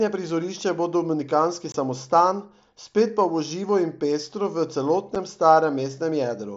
prizorišče bo dominikanski samostan, spet pa bo živo in pestro v celotnem starem mestnem jedru.